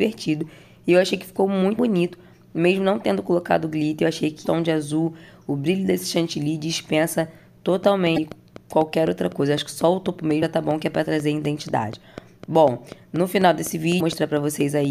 divertido. E eu achei que ficou muito bonito, mesmo não tendo colocado glitter. Eu achei que tom de azul, o brilho desse chantilly dispensa totalmente aí qualquer outra coisa. acho que só o topo mesmo já tá bom, que é para trazer identidade. Bom, no final desse vídeo mostrar para vocês aí